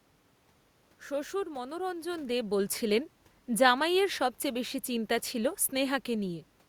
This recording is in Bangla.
শ্বশুর মনোরঞ্জন দে বলছিলেন, জামাইয়ের সবচেয়ে বেশি চিন্তা ছিল, স্নেহাকে নিয়ে